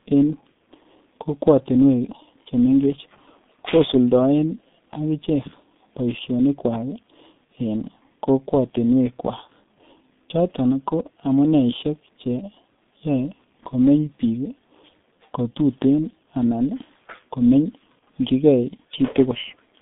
in kokwatunwek chemengech kosuldaen akichek boisionik kwak in kokwatunwek kwak. chooton ko amuneisiek cheyae komeny biik kotuten anan komeny ngigai chtugul